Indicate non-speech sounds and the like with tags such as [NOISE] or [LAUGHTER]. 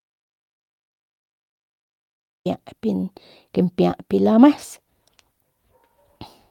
kampiayp biu lames. [NOISE]